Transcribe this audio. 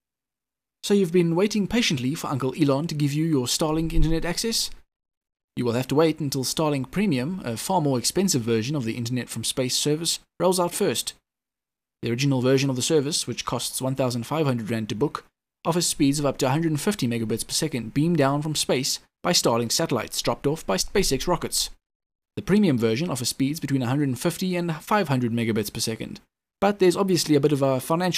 So you've been waiting patiently for Uncle Elon to give you your Starlink internet access? You will have to wait until Starlink Premium, a far more expensive version of the Internet from Space service, rolls out first. The original version of the service, which costs 1,500 Rand to book, offers speeds of up to 150 megabits per second beamed down from space by Starlink satellites dropped off by SpaceX rockets. The premium version offers speeds between 150 and 500 megabits per second, but there's obviously a bit of a financial